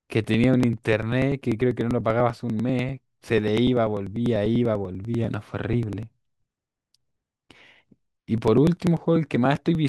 que tenía un internet que creo que no lo pagabas un mes, se le iba, volvía, iba, volvía, no fue horrible. Y por último, juego el que más estoy